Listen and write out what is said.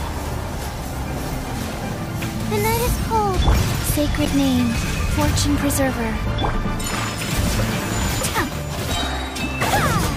The night is cold. Sacred name, fortune preserver.